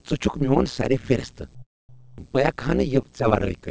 ژٕ چُھکھ میون سَرِفرِستہٕ! بہٕ ہیکہٕ ہا نہٕ یِہ ژے ورٲے